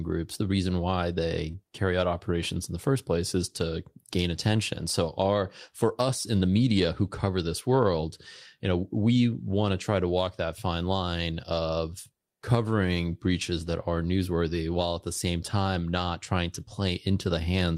groups, the reason why they carry out operations in the first place is to gain attention. So our for us in the media who cover this world, you know, we want to try to walk that fine line of covering breaches that are newsworthy while at the same time not trying to play into the hands